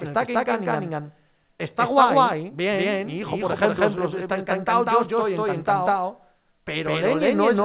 en el que está Keith Cunningham, está guay, bien. Mi hijo, por ejemplo, está encantado, yo estoy encantado. Pero Leñe no